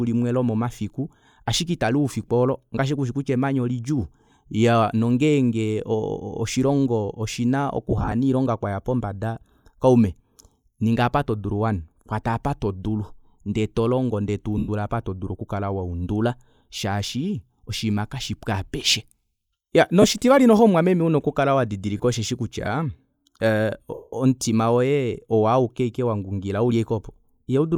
efikulimwe lomomafiku ashike italuu efiku oolo ongaashi ashike ushikutya emanya olidjuu iyaa nongenge oshilongo oshina okuhena oilonga kuli pombada kaume ninga apa todulu wani kwata apa todulu ndee tolongo ndee tuundula aapa todulu okukala waundula shaashi oshiima kashipu aapeshe iyaa noshitivali noxo mumwameme una okukala wadidilika oshosho kutya aa omutima woye owo auke wangungila uli ashike oopo ihaudulu